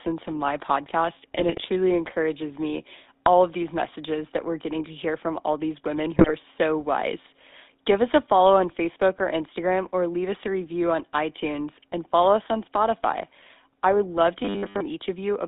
to my podcast, and it truly encourages me all of these messages that we're getting to hear from all these women who are so wise. Give us a follow on Facebook or Instagram, or leave us a review on iTunes and follow us on Spotify. I would love to hear from each of you